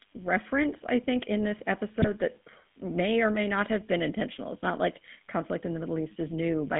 reference I think in this episode that may or may not have been intentional. It's not like conflict in the Middle East is new by